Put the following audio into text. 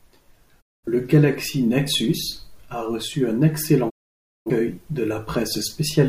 Le Galaxy Nexus a reçu un excellent accueil de la presse spécialisée.